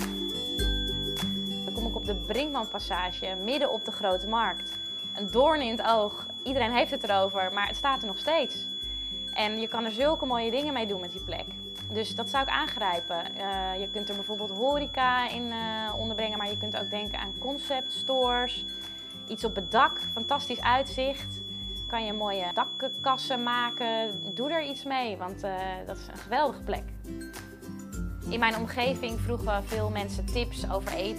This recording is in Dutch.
de Brinkmanpassage, midden op de Grote Markt. Een doorn in het oog. Iedereen heeft het erover, maar het staat er nog steeds. En je kan er zulke mooie dingen mee doen met die plek. Dus dat zou ik aangrijpen. Eh, je kunt er bijvoorbeeld horeca in eh, onderbrengen, maar je kunt ook denken aan concept stores. Iets op het dak, fantastisch uitzicht. Kan je mooie dakkassen maken. Doe er iets mee, want eh, dat is een geweldige plek. In mijn omgeving vroegen veel mensen tips over eten,